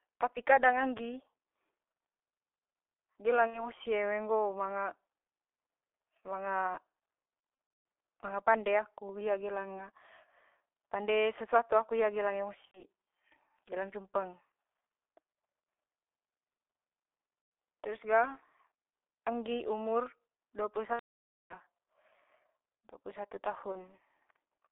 tapi kadang angi gelang eemois eme ngo'o manga, manga manga pande aku hiia gelang pande susuatu aku gelang hia gelang emosi gelang cumpeng terus ga angi umur dua pulu satu ga dua pulu satu tahun